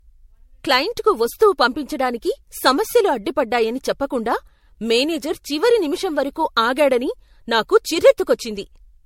క్లయింట్కు వస్తువు పంపించడానికి సమస్యలు అడ్డుపడ్డాయని చెప్పకుండా మేనేజర్ చివరి నిమిషం వరకు ఆగాడని నాకు చిరెత్తుకొచ్చింది.